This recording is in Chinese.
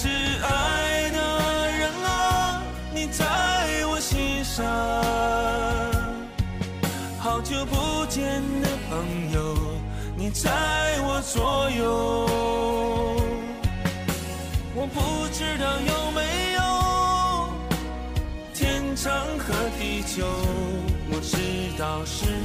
好久不见的朋友，你在我左右。我不知道有没有天长和地久。我知道是